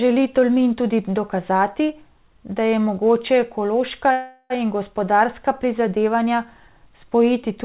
želi Tolmin tudi dokazati, da je mogoče ekološka in gospodarska prizadevanja spojiti